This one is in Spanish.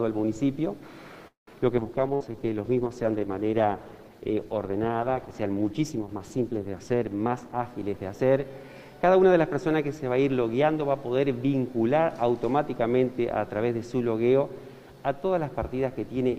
al municipio. Lo que buscamos es que los mismos sean de manera eh, ordenada, que sean muchísimos más simples de hacer, más ágiles de hacer cada una de las personas que se va a ir logueando va a poder vincular automáticamente a través de su logueo a todas las partidas que tiene